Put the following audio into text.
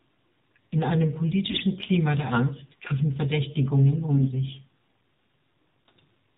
In einem politischen Klima der Angst griffen Verdächtigungen um sich.